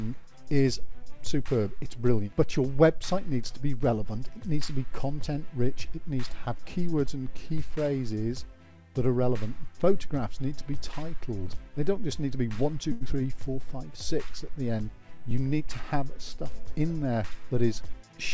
is superb, it's brilliant. But your website needs to be relevant, it needs to be content rich, it needs to have keywords and key phrases that are relevant. Photographs need to be titled. They don't just need to be 1, 2, 3, 4, 5, 6 at the end. You need to have stuff in there that is